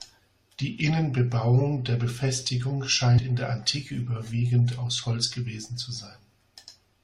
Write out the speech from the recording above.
Die Innenbebauung der Befestigung scheint in der Antike überwiegend aus Holz gewesen zu sein.